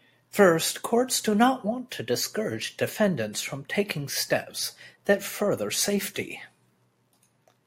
First, courts do not want to discourage defendants from taking steps that further safety.